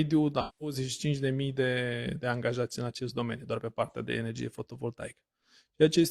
mediu la 25.000 de, de angajați în acest domeniu, doar pe partea de energie fotovoltaică. Ceea ce este